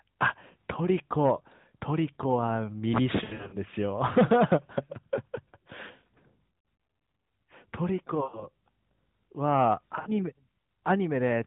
トリコ、トリコはミリ集なんですよ。トリコはアニメ、アニメで